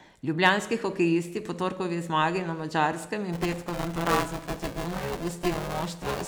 Ljubljanski hokejisti po torkovi zmagi na Madžarskem in petkovem porazu proti Dunaju gostijo moštvo